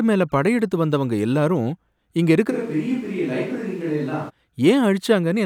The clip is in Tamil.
மேல படையெடுத்து வந்தவங்க எல்லாரும், இங்க இருக்கற பெரிய பெரிய லைப்ரரிங்களை எல்லாம் ஏன் அழிச்சாங்கனு